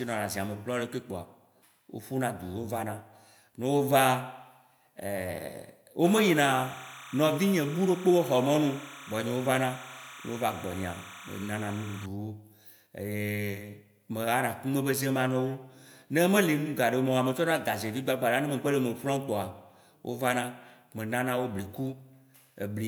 nɔna zea me flo ɖeke pkoa, wo ƒuna du ye wo vana, no va womeyina nɔvinye kuɖokpo be xɔmɔnu o gbɔnye wo vana. Ne wova gbɔnyea, menana nuɖuɖu wo. Me hana akume be zema nɔwo. Ne meli noum gaɖemewo oa, metsɔna gazevi gbagbaloa ne megbe le eme flo kpoa, wovana, menanawo bliku, ebli